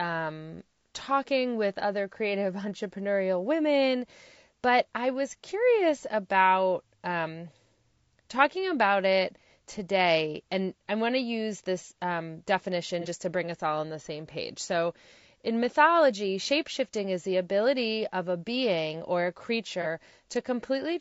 um, talking with other creative entrepreneurial women. But I was curious about um, talking about it today. And I want to use this um, definition just to bring us all on the same page. So, in mythology, shapeshifting is the ability of a being or a creature to completely